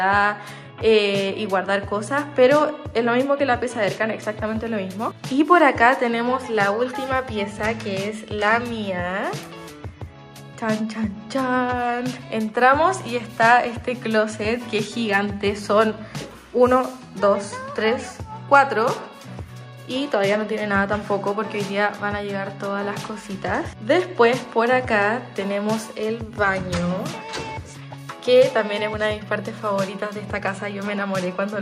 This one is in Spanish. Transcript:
eh, y guardar cosas, pero es lo mismo que la pieza de Erkan, exactamente lo mismo. Y por acá tenemos la última pieza que es la mía. Chan, chan, chan. Entramos y está este closet que es gigante. Son 1, 2, 3, 4 y todavía no tiene nada tampoco porque hoy día van a llegar todas las cositas. Después por acá tenemos el baño que también es una de mis partes favoritas de esta casa. Yo me enamoré cuando